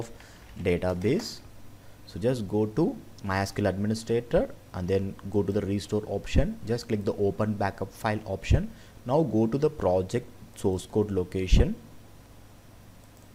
database so just go to MySQL administrator and then go to the restore option just click the open backup file option now go to the project source code location